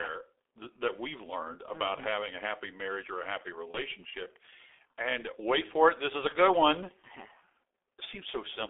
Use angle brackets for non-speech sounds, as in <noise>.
th- that we've learned about mm-hmm. having a happy marriage or a happy relationship. And wait for it, this is a good one. <laughs> seems so